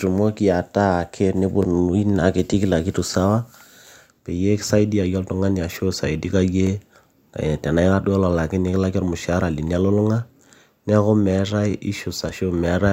itumoki ataa ake eneponunui naa ketii kila kitu sawa peyie kisaidia iyie oltung'ani ashu isaidika yie tenaira duo ololaki nikilaki ormushaara lino elulung'a neeku meetae issues ashu meetae